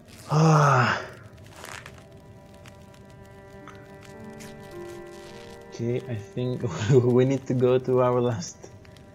Okay, I think we need to go to our last